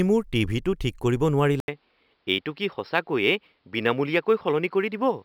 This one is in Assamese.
মোৰ টিভিটো ঠিক কৰিব নোৱাৰিলে এইটো কি সঁচাকৈয়ে বিনামূলীয়াকৈ সলনি কৰি দিব?